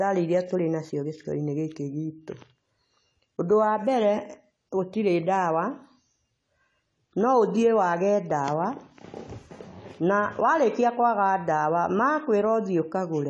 irĩa tũrĩ nacio gĩcigo inĩ gĩkĩ gitũ, ũndũ wambere gũtĩrĩ dawa no ũthiĩ wage dawa na warĩkĩaga dawa magũkwĩra ũthiĩ ũkagũre